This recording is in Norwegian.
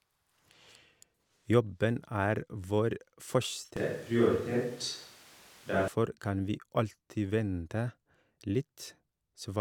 Jobben er vår første prioritet; derfor kan vi alltid vente litt ,